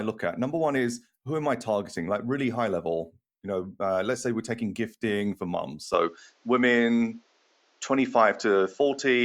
look at. Number one is who am I targeting? Like really high level. You know, uh, let's say we're taking gifting for moms, so women 25 to 40